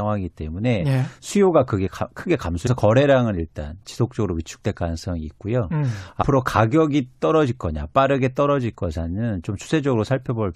상황이기 때문에 네. 수요가 크게, 가, 크게 감소했거든요. 그래서 거래량은 일단 지속적으로 위축될 가능성이 있고요. 음. 앞으로 가격이 떨어질 거냐 빠르게 떨어질 거냐는 좀 추세적으로 살펴볼